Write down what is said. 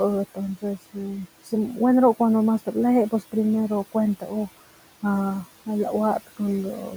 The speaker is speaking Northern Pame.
ru gueno entonces ma staleje primero kuent u lauat kun ru